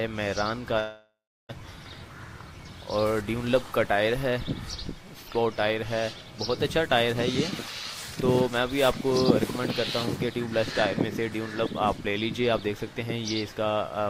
महरान car है और ड्यूनलप का टायर है स्लो टायर है बहुत अच्छा टायर है ये तो मैं भी आपको रिकमेंड करता हूँ कि ट्यूबलेस टायर में से लब मतलब आप ले लीजिए आप देख सकते हैं ये इसका